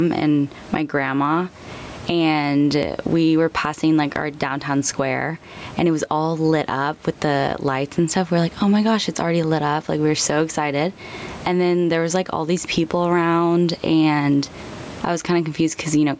and my grandma, and we were passing like our downtown square, and it was all lit up with the lights and stuff. We we're like, oh my gosh, it's already lit up! Like we were so excited, and then there was like all these people around, and I was kind of confused because you know